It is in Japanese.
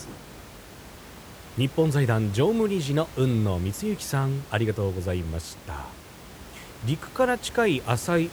す。日本財団常務理事の雲野光之さんありがとうございました陸から近い浅い